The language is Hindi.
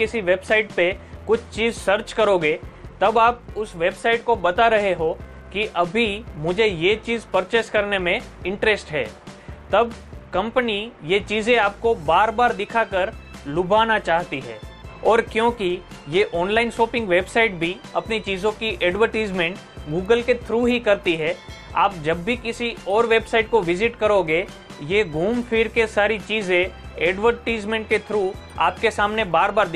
किसी वेबसाइट पे कुछ चीज़ सर्च करोगे तब आप उस वेबसाइट को बता रहे हो कि अभी मुझे ये चीज़ परचेस करने में इंटरेस्ट है तब कंपनी ये चीज़ें आपको बार बार दिखाकर लुभाना चाहती है और क्योंकि ये ऑनलाइन शॉपिंग वेबसाइट भी अपनी चीज़ों की एडवर्टीजमेंट गूगल के थ्रू ही करती है आप जब भी किसी और वेबसाइट को विजिट करोगे ये घूम फिर के सारी चीज़ें एडवर्टीजमेंट के थ्रू आपके सामने बार बार